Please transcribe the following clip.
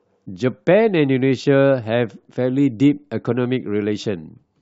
Japan and Indonesia have fairly deep economic relation